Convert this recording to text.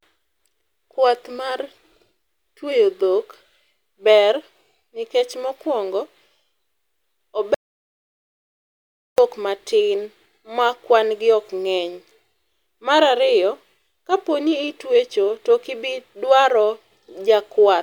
kwath mar tweyo dhok ber nikech mokwongo ober dhok matin ma kwan gi ok ng'eny. Mar ariyo kapo ni itwecho tokibii dwaro jakwath